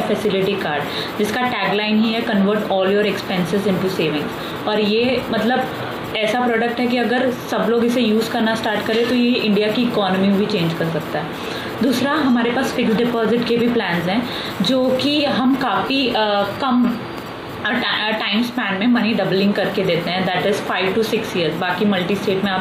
facility card जिसका tagline ही है convert all your expenses into savings और ये मतलब ऐसा प्रोडक्ट है कि अगर सब लोग इसे यूज़ करना स्टार्ट करें तो ये इंडिया की इकोनॉमी भी चेंज कर सकता है दूसरा हमारे पास फिक्स डिपॉजिट के भी प्लान्स हैं जो कि हम काफ़ी कम टाइम स्पैन में मनी डबलिंग करके देते हैं that is five to six years बाकी मल्टी स्टेट में आप